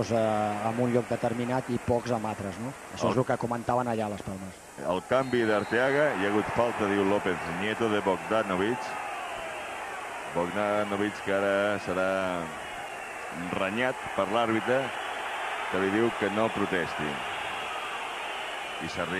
eh, en un lloc determinat i pocs amb altres, no? Això el, és el que comentaven allà a Les Palmes. El canvi d'Arteaga, hi ha hagut falta, diu López Nieto, de Bogdanovic. Bogdanovic que ara serà renyat per l'àrbitre que li diu que no protesti. I Sarrià